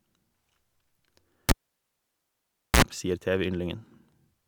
kamp, sier tv-yndlingen.